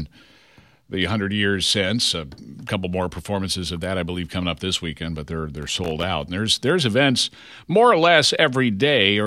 and the 100 years since. A couple more performances of that, I believe, coming up this weekend, but they're they're sold out. And there's there's events more or less every day, or